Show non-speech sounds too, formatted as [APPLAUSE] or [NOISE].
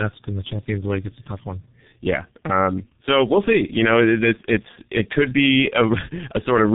Donetsk in the Champions League, it's a tough one. Yeah. Um, so we'll see. You know, it, it, it's it could be a, [LAUGHS] a, sort of